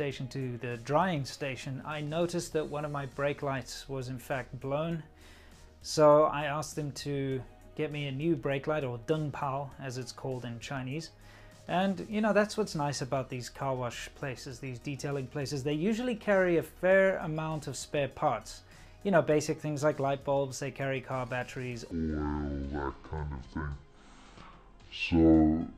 station to the drying station, I noticed that one of my brake lights was in fact blown so I asked them to get me a new brake light, or dung pao as it's called in Chinese. And you know, that's what's nice about these car wash places, these detailing places. They usually carry a fair amount of spare parts. You know, basic things like light bulbs, they carry car batteries, oil, that kind of thing. So,